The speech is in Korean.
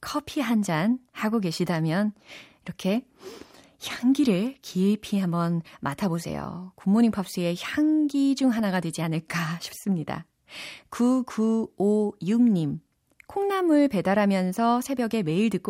커피 한 잔 하고 계시다면 이렇게 향기를 깊이 한번 맡아보세요. 굿모닝 팝스의 향기 중 하나가 되지 않을까 싶습니다. 9956님. 콩나물 배달하면서 새벽에 매일 듣고